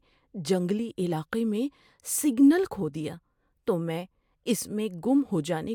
جنگلی علاقے میں سگنل کھو دیا تو میں اس میں گم ہو جانے